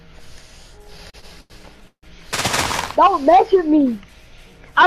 Don't mess with me. I'm